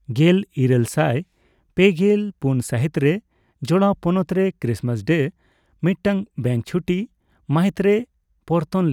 ᱜᱮᱞ ᱤᱨᱟᱹᱞ ᱥᱟᱭ ᱯᱮᱜᱮᱞ ᱯᱩᱱ ᱥᱟᱹᱦᱤᱛᱨᱮ ᱡᱚᱲᱟᱣ ᱯᱚᱱᱚᱛᱨᱮ ᱠᱨᱤᱥᱢᱟᱥ ᱰᱮ ᱢᱤᱫᱴᱟᱝ ᱵᱮᱝᱠ ᱪᱷᱩᱴᱤ ᱢᱟᱹᱦᱤᱛᱨᱮ ᱯᱚᱨᱛᱚᱱ